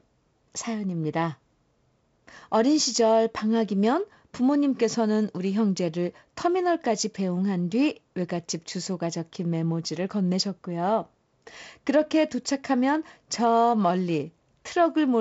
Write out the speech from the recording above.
사연입니다. 어린 시절 방학이면 부모님께서는 우리 형제를 터미널까지 배웅한 뒤 외갓집 주소가 적힌 메모지를 건네셨고요. 그렇게 도착하면 저 멀리 트럭을